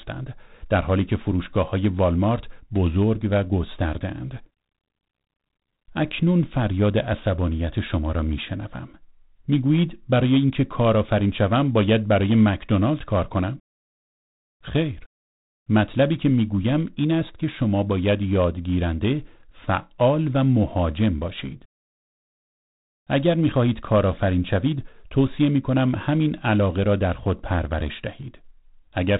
هستند در حالی که فروشگاه های والمارت بزرگ و گسترده اند. اکنون فریاد عصبانیت شما را می میگویید برای اینکه کارآفرین شوم باید برای مکدونالد کار کنم خیر مطلبی که میگویم این است که شما باید یادگیرنده فعال و مهاجم باشید اگر میخواهید کارآفرین شوید توصیه کنم همین علاقه را در خود پرورش دهید اگر